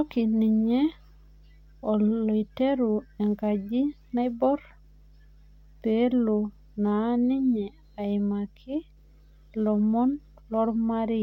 ninye oloretu lenkaji naibor peelo naa ninye aimkai ilomon lormarei